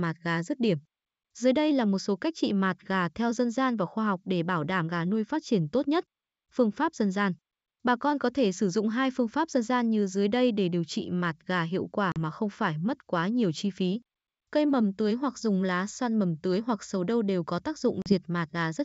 mạt gà dứt điểm. Dưới đây là một số cách trị mạt gà theo dân gian và khoa học để bảo đảm gà nuôi phát triển tốt nhất. Phương pháp dân gian Bà con có thể sử dụng hai phương pháp dân gian như dưới đây để điều trị mạt gà hiệu quả mà không phải mất quá nhiều chi phí. Cây mầm tưới hoặc dùng lá săn mầm tưới hoặc sầu đâu đều có tác dụng diệt mạt gà rất